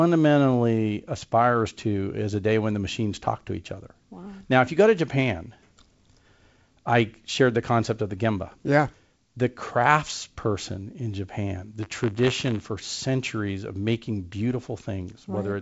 fundamentally aspires to is a day when the machines talk to each other. Wow. Now, if you go to Japan, I shared the concept of the Gemba. Yeah. The craftsperson in Japan, the tradition for centuries of making beautiful things, right. whether